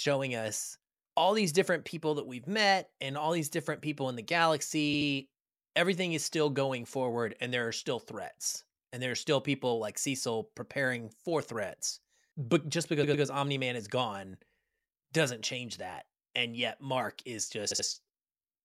showing us all these different people that we've met and all these different people in the galaxy everything is still going forward and there are still threats. And there are still people like Cecil preparing for threats. But just because Omni Man is gone doesn't change that. And yet Mark is just